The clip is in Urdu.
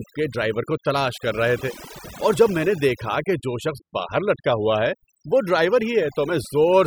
کے ڈرائیور کو تلاش کر رہے تھے اور جب میں نے دیکھا کہ جو شخص باہر لٹکا ہوا ہے وہ ڈرائیور ہی ہے تو میں زور